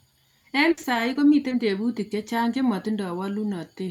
engsai komiita tebutik chechang chemotindoi walunatei